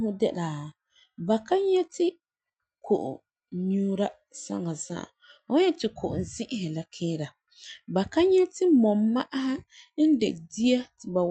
de la ba ka nyɛ ti ko'om nyuura saŋa za'a, hu wan nyɛ ti ko'om zi'an la kiira. Ba ka nyɛ ti mɔma'aha n de dia ti ba